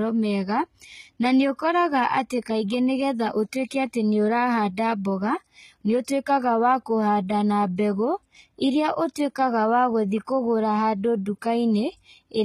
mega, na nĩũkoraga atĩ kaingĩ nĩgetha ũtuĩke atĩ nĩũrahanda mboga, nĩũtuĩkaga wa kũhanda na mbegũ, iria ũtuĩkaga wa gũthi kũgũra handũ ndukainĩ,